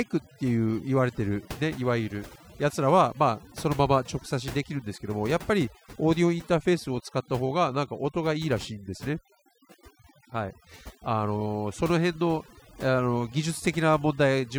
イクっていう言われてる、ね、いわゆるやつらは、まあ、そのまま直差しできるんですけども、やっぱりオーディオインターフェースを使った方が、なんか音がいいらしいんですね。はい。あのー、その辺の、あのー、技術的な問題、自